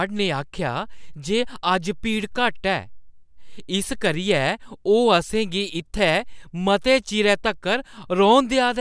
ने आखेआ जे अज्ज भीड़ घट्ट ऐ। इस करियै ओह् असें गी इत्थै मते चिरै तक्कर रौह्‌न देआ